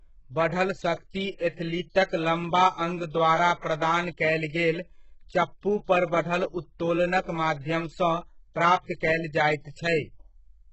बढ़ल शक्ति एथलीटक लम्बा अङ्ग द्वारा प्रदान कयल गेल चप्पूपर बढ़ल उत्तोलनक माध्यमसँ प्राप्त कयल जाइत छै।